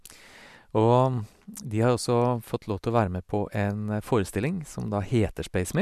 Og de har også fått lov til å være med på en forestilling som da heter Space Me.